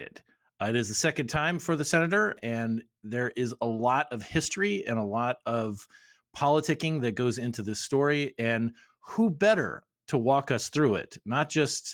Uh, it is the second time for the senator, and there is a lot of history and a lot of politicking that goes into this story. And who better to walk us through it? Not just